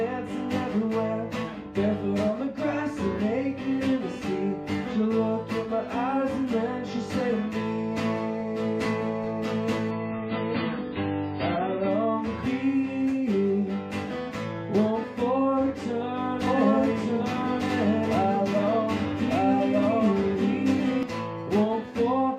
dancing everywhere Barefoot on the grass and naked in the sea She'll look in my eyes and then she'll say to me I long be, one for forget